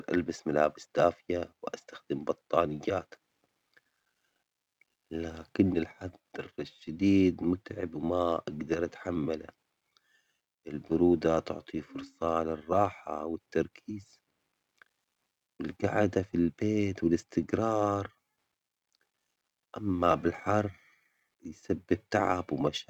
بالحر الشديد؟ ولماذا؟